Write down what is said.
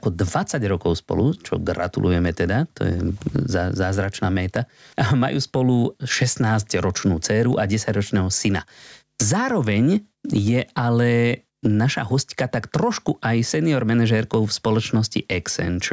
ako 20 rokov spolu, čo gratulujeme teda, to je zázračná méta, majú spolu 16-ročnú dceru a 10-ročného syna. Zároveň je ale naša hostka tak trošku aj senior manažérkou v spoločnosti Accenture,